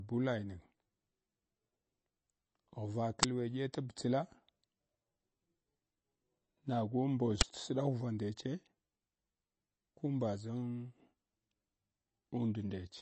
sabulainag ghva kadwege t’ batsla nagu mboʒ t’ sdaghuwa ndeche ku mbaʒan und ndech